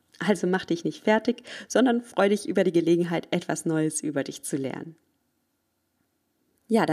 Also mach dich nicht fertig, sondern freu dich über die Gelegenheit, etwas Neues über dich zu lernen. Ja,